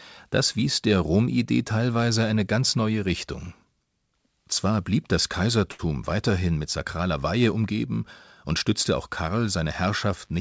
Das wies der Rom-Idee teilweise eine ganz neue Richtung. Zwar blieb das Kaisertum weiterhin mit sakraler Weihe umgeben und stützte auch Karl seine Herrschaft nicht zuletzt